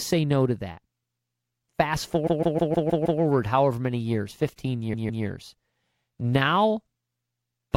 say no to that. Fast forward however many years, 15 years. Now,